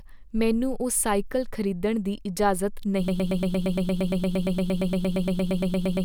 ਮੈਨੂੰ ਉਹ ਸਾਈਕਲ ਖ਼ਰੀਦਣ ਦੀ ਇਜਾਜ਼ਤ ਨਹੀਂ